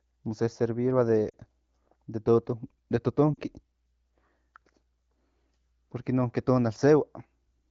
mo serviroa de totonki porque in nonke tonal sehua